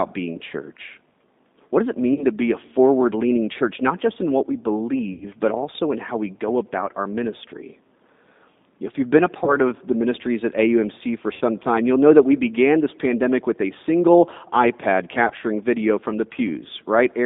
being church. What does it mean to be a forward leaning church, not just in what we believe, but also in how we go about our ministry? If you've been a part of the ministries at AUMC for some time, you'll know that we began this pandemic with a single iPad capturing video from the pews. Right,